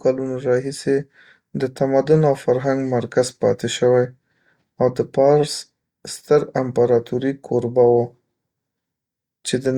کلونو راهیسې د تمدن او فرهنګ مرکز پاتې شوی، او د پارس ستر امپراتورۍ کوربه و، چې د